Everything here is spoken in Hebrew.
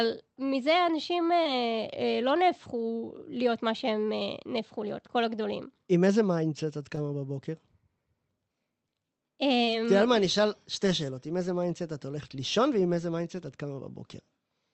מזה אנשים אה, אה, לא נהפכו להיות מה שהם אה, נהפכו להיות, כל הגדולים. עם איזה מיינדסט את קמה בבוקר? אתה אמ, יודע מה, אני אשאל שתי שאלות. עם איזה מיינדסט את הולכת לישון, ועם איזה מיינדסט את קמה בבוקר?